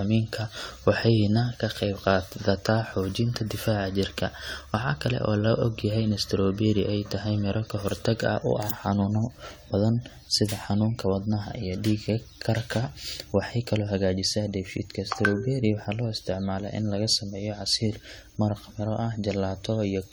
fitamiin ka waxayna ka qayb qaadataa xoojinta difaaca jirka. Waxaa kale oo la og yahay in strawberry ay tahay miro ka hortag u ah xanuunno badan sida xanuunka wadnaha iyo dhiig karka waxay kaloo hagaajisaa dheefshiidka. Strawberry waxaa loo isticmaalaa in laga sameeyo casiir, maraq miro ah, jalaato iyo